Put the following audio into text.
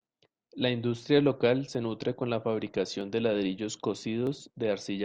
La industria local se nutre con la fabricación de ladrillos cocidos de arcilla